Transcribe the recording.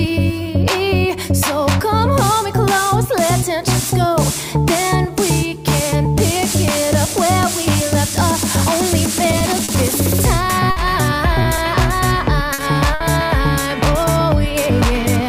see. So come home and close, let tensions go.